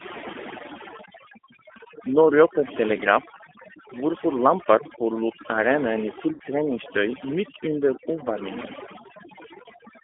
Nå røper Telegraph hvorfor Lampard forlot arenaen i fullt treningstøy midt under oppvarmingen.